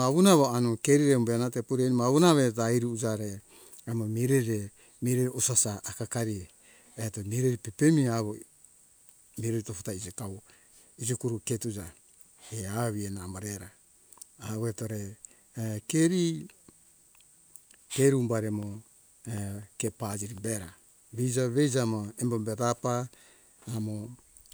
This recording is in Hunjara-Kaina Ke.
awunato kerire umbe nate purena awo animo awunat kerire ewuja amo mirere mirere husasa hakakari mirere pepemi awo mire tofuta ijekawo jikuru ketuza ehavi namorera awo etore e keri kerum barimo ke paziri bera miza vieza mo embo be tapa amo